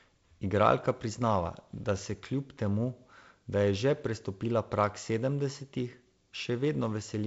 Igralka priznava, da se kljub temu, da je že prestopila prag sedemdesetih, še vedno veseli